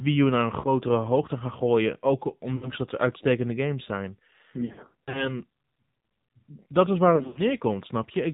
Wii U naar een grotere hoogte gaan gooien. Ook ondanks dat ze uitstekende games zijn. Ja. En dat is waar het op neerkomt, snap je? Ik